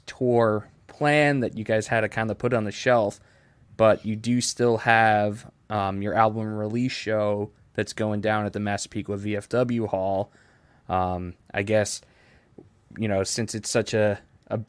tour plan that you guys had to kind of put on the shelf, but you do still have um, your album release show that's going down at the Massapequa VFW Hall. Um, I guess you know since it's such a a